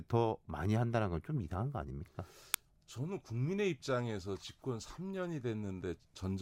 더 많이 한다는 건 좀 이상한 거 아닙니까? 저는 국민의 입장에서 집권 3년이 됐는데 전